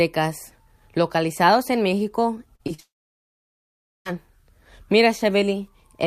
aztecas, localizados en México y su Mira, Chabeli, el